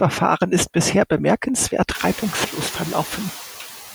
Haushaltsverfahren ist bisher bemerkenswert reibungslos verlaufen.